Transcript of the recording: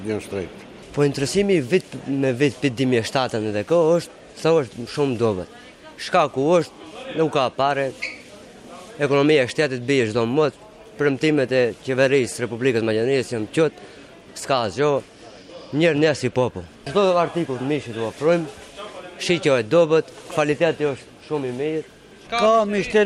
janë shtrejtë. Po interesimi vit me vit për 2007 edhe ko është, sa është shumë dovet. Shka ku është, nuk ka pare, ekonomia shtetit bëjë shdo më mëtë, përëmtimet e qeverisë Republikës Maqenërisë jënë qëtë, s'ka zhjo, njërë i popo. Shdo artikull të mishë të ofrojmë, shiqo e dobet, kvaliteti është shumë i mirë. Ka mishteri,